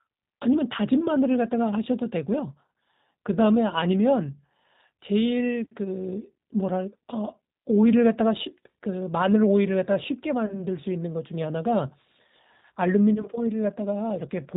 아니면 다진 마늘을 갖다가 하셔도 되고요. 그 다음에 아니면 제일 그 뭐랄 어 오일을 갖다가 쉽그 마늘 오일을 갖다가 쉽게 만들 수 있는 것 중에 하나가 알루미늄 포일을 갖다가 이렇게